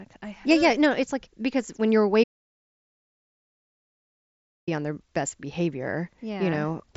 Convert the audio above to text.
I yeah, yeah. No, it's like because when you're away be on their best behavior. Yeah. You know,